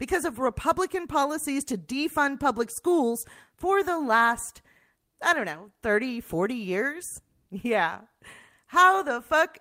because of Republican policies to defund public schools for the last, I don't know, 30, 40 years. Yeah. How the fuck